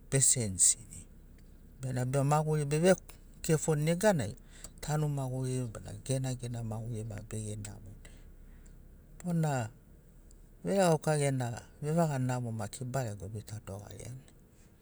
Besensini bena be maguri bevekefoni neganai tanu maguriri ema genagena maguriri ma bege namoni bona veregauka gena vevaga namo maki barego bita dogariani